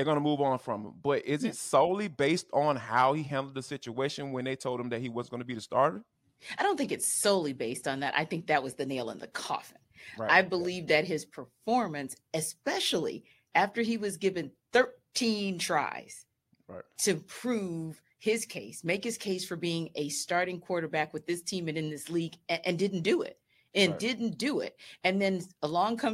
going to move on from him. But is it solely based on how he handled the situation when they told him that he was going to be the starter? I don't think it's solely based on that. I think that was the nail in the coffin. Right. I believe that his performance, especially after he was given 13 tries right. to prove his case, make his case for being a starting quarterback with this team and in this league, and, and didn't do it. And right. didn't do it. And then along comes